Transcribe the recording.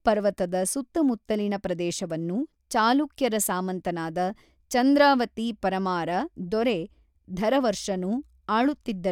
ಪರ್ವತದ ಸುತ್ತಮುತ್ತಲಿನ ಪ್ರದೇಶವನ್ನು ಚಾಲುಕ್ಯರ ಸಾಮಂತನಾದ ಚಂದ್ರಾವತಿ ಪರಮಾರ ದೊರೆ ಧರವರ್ಷನು ಆಳುತ್ತಿದ್ದನು.